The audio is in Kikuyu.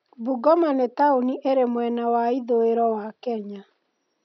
Bungoma nĩ taũni ĩrĩ mwena wa ithũĩro wa Kenya.